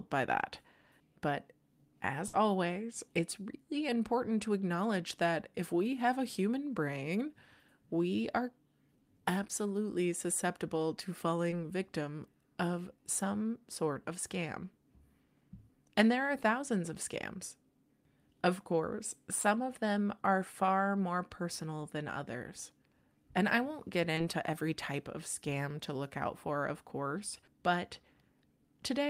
by that? But as always, it's really important to acknowledge that if we have a human brain, we are absolutely susceptible to falling victim of some sort of scam. And there are thousands of scams. Of course, some of them are far more personal than others. And I won't get into every type of scam to look out for, of course, but today